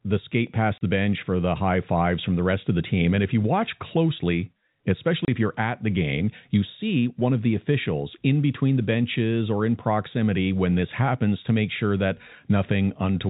the skate past the bench for the high fives from the rest of the team. And if you watch closely, especially if you're at the game, you see one of the officials in between the benches or in proximity when this happens to make sure that nothing